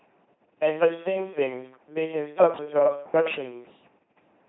and by seeing things they can start to ask questions